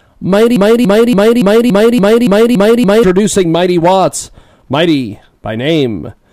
Introducing Mighty Watts, Mighty by name,